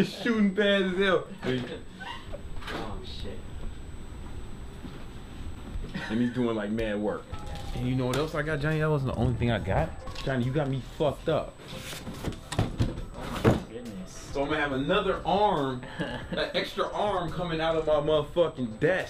It's shooting bad as hell. oh shit. And he's doing like mad work. And you know what else I got, Johnny? That wasn't the only thing I got. Johnny, you got me fucked up. Oh my goodness. So I'm gonna have another arm, an extra arm coming out of my motherfucking desk